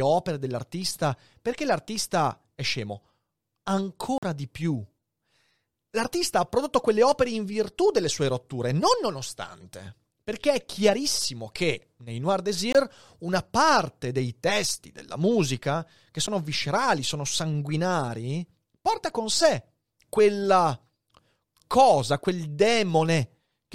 opere dell'artista? Perché l'artista è scemo. Ancora di più. L'artista ha prodotto quelle opere in virtù delle sue rotture, non nonostante. Perché è chiarissimo che nei Noir Désir una parte dei testi, della musica, che sono viscerali, sono sanguinari, porta con sé quella cosa, quel demone che